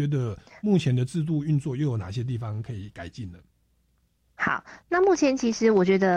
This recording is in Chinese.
得目前的制度运作又有哪些地方可以改进呢？好，那目前其实我觉得，